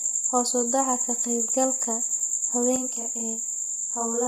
Hoos u dhaca ka qaybgalka haweenka ee hawlaha